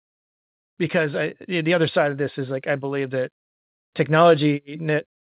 because I, the other side of this is like I believe that technology,